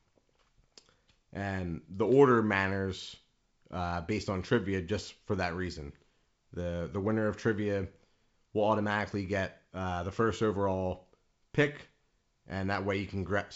And the order matters uh, based on trivia just for that reason. The, the winner of trivia will automatically get uh, the first overall pick, and that way you can gra-